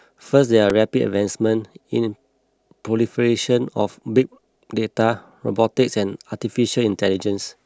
first there are rapid advancement in proliferation of big data robotics and Artificial Intelligence